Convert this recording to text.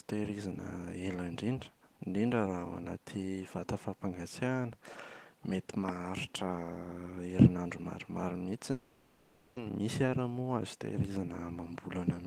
tehirizina ela indrindra. Indrindra raha ao anaty vata fampangatsiahana. Mety maharitra herinandro maromaro mihitsiny, misy ary moa azo tehirieina amam-bolana